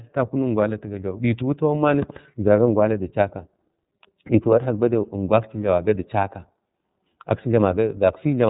atakunik ingwala atu gajlawak dita tawan mani zaga ingwala da chaka ditau adkak badai ingwaksi zaga da chaka, gakfagai